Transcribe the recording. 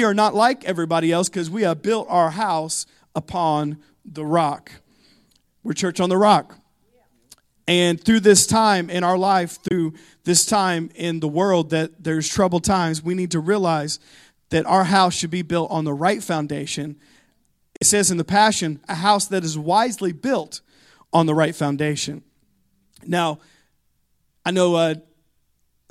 are not like everybody else because we have built our house upon the rock. We're church on the rock. And through this time in our life, through this time in the world that there's troubled times, we need to realize that our house should be built on the right foundation. says in the Passion, a house that is wisely built on the right foundation. Now, I know uh,